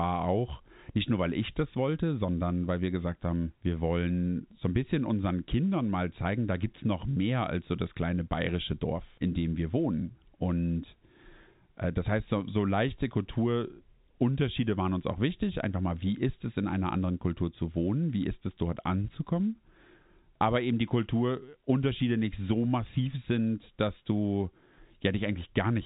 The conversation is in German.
war auch, nicht nur, weil ich das wollte, sondern weil wir gesagt haben, wir wollen so ein bisschen unseren Kindern mal zeigen, da gibt es noch mehr als so das kleine bayerische Dorf, in dem wir wohnen. Und äh, das heißt, so, so leichte Kulturunterschiede waren uns auch wichtig. Einfach mal, wie ist es in einer anderen Kultur zu wohnen? Wie ist es dort anzukommen? Aber eben die Kulturunterschiede nicht so massiv sind, dass du ja dich eigentlich gar nicht